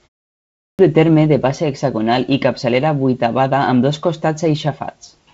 de terme de base hexagonal i capçalera vuitavada amb dos costats aixafats.